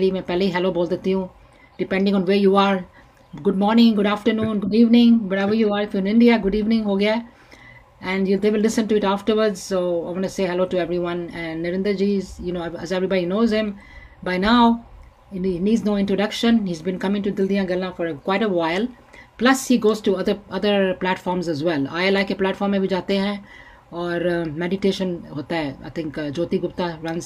लिए मैं पहले ही hello बोल देती हूँ depending on where you are. Good morning, good afternoon, good evening, wherever you are if you're in india good evening ho gaya and you, they will listen to it afterwards so i want to say hello to everyone and Narendra ji is you know as everybody knows him by now he needs no introduction he's been coming to Dil Diyan Gallan for quite a while plus he goes to other other platforms as well i like a platform where bhi jate Or और meditation uh, होता है I think Jyoti Gupta runs